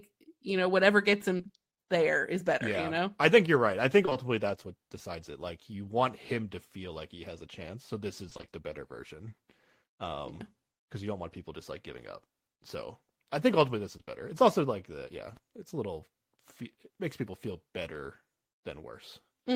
you know, whatever gets him there is better, yeah. you know? I think you're right. I think ultimately that's what decides it. Like you want him to feel like he has a chance. So this is like the better version. Um yeah because you don't want people just like giving up. So I think ultimately this is better. It's also like the yeah, it's a little it makes people feel better than worse.